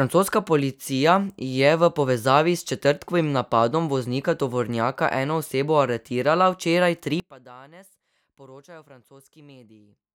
Francoska policija je v povezavi s četrtkovim napadom voznika tovornjaka eno osebo aretirala včeraj, tri pa danes, poročajo francoski mediji.